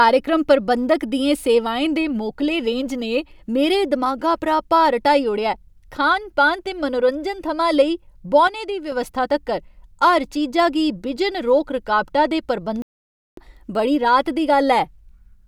कार्यक्रम प्रबंधक दियें सेवाएं दे मोकले रेंज ने मेरे दमागा परा भार हटाई ओड़ेआ ऐ। खान पान ते मनोरंजन थमां लेई बौह्ने दी व्यवस्था तक्कर, हर चीजा गी बिजन रोक रकाबटा दे प्रबंधत बड़ी राहत दी गल्ल ऐ।